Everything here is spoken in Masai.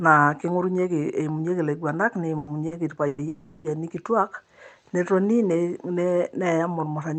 king'orunyeki emunyeki ilaiguanak neimunyeki irpayiani kituak netoni nei nee neeyam ormurani